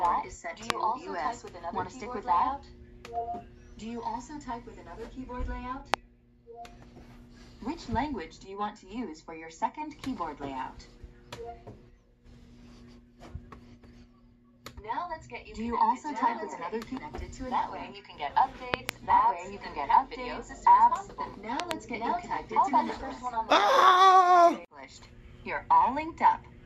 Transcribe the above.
that? Is set Do you also US. type with another Want to stick with layout? that? Do you also type with another keyboard layout? Which language do you want to use for your second keyboard layout? Now let's get you. Do you also type with another key connected to That way you can get updates. That way you can get updates. Apps. Now let's get you connected to the First one on the English. Ah! You're all linked up.